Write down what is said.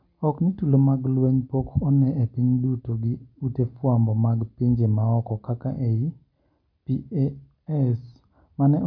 Ok ni tulo mag lweny pok one epiny duto gi ute fwambo mag pinje maoko kaka Ei PA-S mane